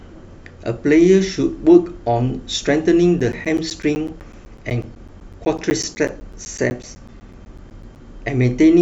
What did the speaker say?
a player should work on strengthening the hamstring and quadriceps and maintaining